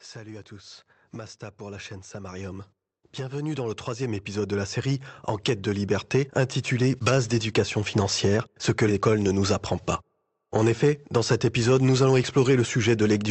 Salut à tous, Masta pour la chaîne Samarium. Bienvenue dans le troisième épisode de la série En quête de liberté intitulé Base d'éducation financière, ce que l'école ne nous apprend pas. En effet, dans cet épisode, nous allons explorer le sujet de